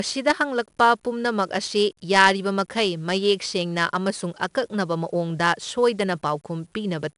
ꯃꯁꯤꯗ ꯍꯪꯂꯛꯄ ꯄꯨꯝꯅꯃꯛ ꯑꯁꯤ ꯌꯥꯔꯤꯕꯃꯈꯩ ꯃꯌꯦꯛ ꯁꯦꯡꯅ ꯑꯃꯁꯨꯡ ꯑꯀꯛꯅꯕ ꯃꯑꯣꯡꯗ ꯁꯣꯏꯗꯅ ꯄꯥꯎꯈꯨꯝ ꯄꯤꯅꯕ